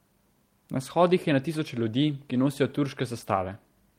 Na shodih je na tisoče ljudi, ki nosijo turške zastave.